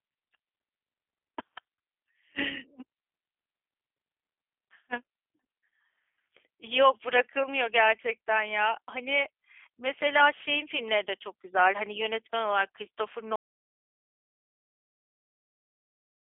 Yok bırakılmıyor gerçekten ya. Hani mesela şeyin filmleri de çok güzel. Hani yönetmen olarak Christopher Nolan'ın